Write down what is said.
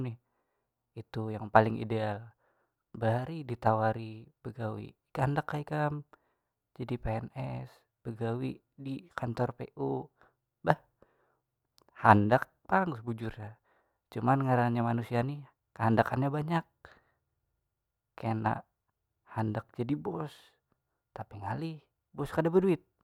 nih itu yang paling ideal bahari ditawari begawi tuh handak kah kam jadi pns begawi di kantor pu bah handak pang sebujurnya cuma ngarannya manusia ni kahandakannya banyak kena handak jadi bos tapi ngalih bos kada beduit,